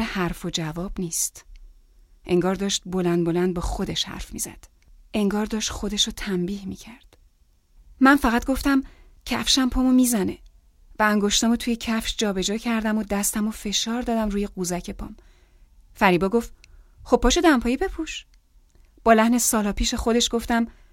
حرف و جواب نیست. انگار داشت بلند بلند با خودش حرف میزد. انگار داشت خودش رو تنبیه میکرد. من فقط گفتم کفشم پامو میزنه و انگشتامو توی کفش جابجا کردم و دستمو فشار دادم روی قوزک پام. فریبا گفت خب پاشو دمپایی بپوش. با لحن سالا پیش خودش گفتم